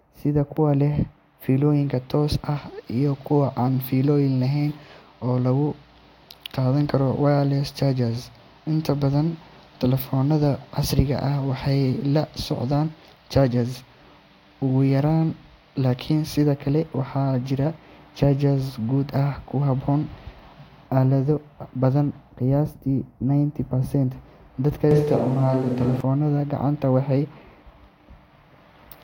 sida kuwa leh fiilooyin toos ah iyo kuwa aan fiilo lahayn oo loo yaqaan wireless chargers. Inta badan taleefannada casriga ah waxay la socdaan charger u gaar ah, laakiin sidoo kale waxaa jira chargers guud oo ku habboon aalado badan. Qiyaastii ninety percent dadka isticmaala taleefannada gacanta waxay isticmaalaan mobile charger maalin